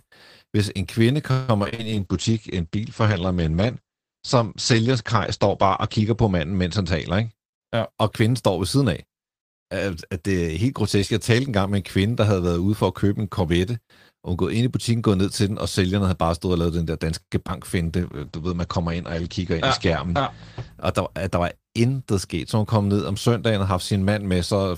hvis en kvinde kommer ind i en butik, en bilforhandler med en mand, som sælger kaj står bare og kigger på manden, mens han taler, ikke? Ja. Og kvinden står ved siden af. At det er helt grotesk. Jeg talte engang med en kvinde, der havde været ude for at købe en Corvette, og hun gået ind i butikken, gået ned til den, og sælgerne havde bare stået og lavet den der danske bankfinte. Øh, du ved, man kommer ind, og alle kigger ind ja. i skærmen. Ja. Og der, at der var intet sket. Så hun kom ned om søndagen og haft sin mand med, så